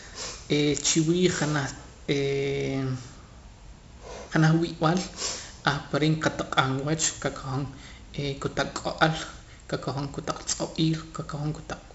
e chiwii' janaj ee janaj wi'b'al ahpare' qataq'aam wach qakojom ee kotaq k'o'el qakojom kotaq tz'o'il qakojom kotaq